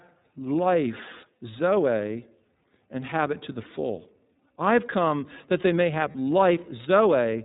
life, Zoe, and have it to the full. I've come that they may have life, Zoe,